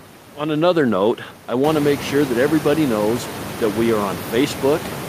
On another note, I want to make sure that everybody knows that we are on Facebook